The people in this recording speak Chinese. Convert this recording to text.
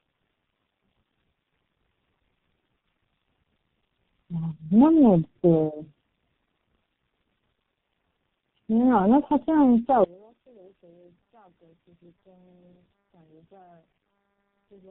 哇，那么贵，天呐，那他这样在俄罗斯留学的价格，其实跟感觉在就是